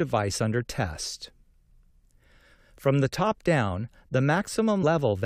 device under test. From the top down, the maximum level